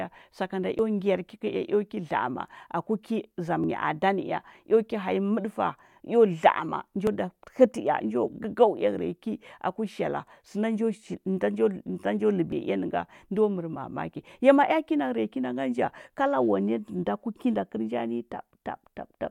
sakanda eo ngyan ki kə ea ya eo ki dlaama akuki zamə nya adan ea, eo ki hanyi mədəfa eo ala’a ma, njo da hətə ea, njo gəgau ea reki aku shala səada sənda njo labiya ea nə nga ndo mərə mamaki. Va ma ea ki na reki nɗa nganja kala wane nɗə nɗa ku ki nda nəlnja ninyi tab tab tabə